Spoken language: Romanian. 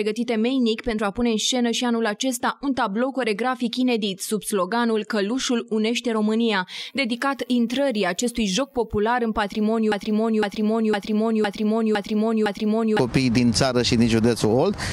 pregătit temeinic pentru a pune în scenă și anul acesta un tablou coregrafic inedit sub sloganul Călușul unește România, dedicat intrării acestui joc popular în patrimoniul copii din țară și din județul Old.